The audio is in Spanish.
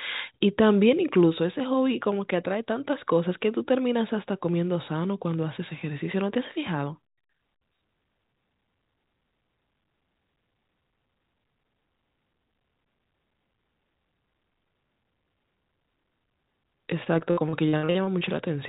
Y también incluso ese hobby como que atrae tantas cosas que tú terminas hasta comiendo sano cuando haces ejercicio, ¿no te has fijado? Exacto, como que ya no le llama mucho la atención,